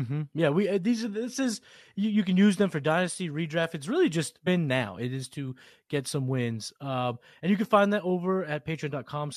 Mm-hmm. Yeah, we uh, these are this is you, you can use them for dynasty redraft. It's really just win now. It is to get some wins. Um, and you can find that over at patreon.com